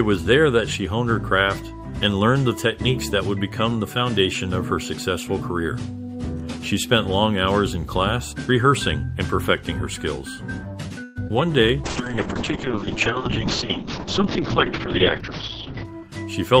was there that she honed her craft and learned the techniques that would become the foundation of her successful career. She spent long hours in class, rehearsing and perfecting her skills. One day, during a particularly challenging scene, something clicked for the actress. She felt